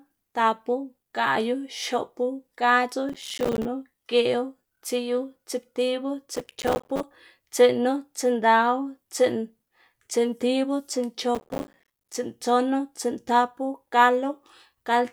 tapu, gaꞌyu, xopu, gadzu, xunu, geꞌwu, tsiꞌwu, tsiꞌptibu, tsiꞌpchopu, tsiꞌnu, tsiꞌndawu, tsiꞌn, tsiꞌntibu, tsiꞌnchopu, tsiꞌntsonu, tsiꞌntapu, galu,